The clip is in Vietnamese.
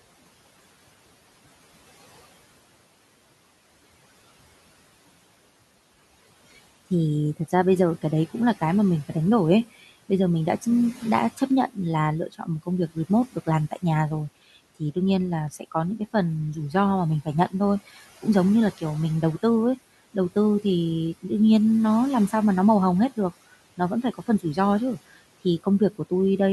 thì thật ra bây giờ cái đấy cũng là cái mà mình phải đánh đổi ấy. Bây giờ mình đã chân- đã chấp nhận là lựa chọn một công việc remote được làm tại nhà rồi thì đương nhiên là sẽ có những cái phần rủi ro mà mình phải nhận thôi. Cũng giống như là kiểu mình đầu tư ấy. Đầu tư thì đương nhiên nó làm sao mà nó màu hồng hết được. Nó vẫn phải có phần rủi ro chứ. Thì công việc của tôi đây